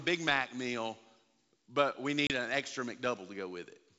Big Mac meal, but we need an extra McDouble to go with it